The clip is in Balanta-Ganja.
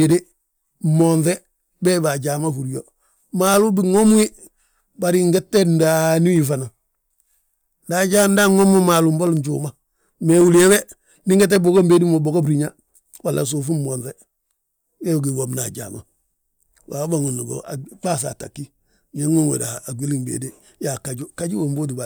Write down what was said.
béede, moonŧe beeba ajaa ma húri yo. Maalu binwomi wi, bari ngette ndaani wi fana, nda ajaa nda anwomi maalu mboli njuuma. Me uleeyi we, ndi ngette bogon béedi wi mo, bogo briña, hala suufi moonŧe, wee gí bwona ajaa ma. Waabo bânŋóodna bo ɓaasaa tta ggí biñaŋ ma ŋóoda a gwilin béede yaa gaju, gaju wo mbóoti bân